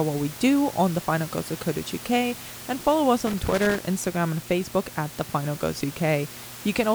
what we do on thefinalgirls.co.uk and follow us on Twitter, Instagram, and Facebook at The Final Girls UK. You can